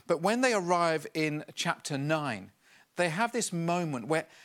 But when they arrive in chapter 9, they have this moment where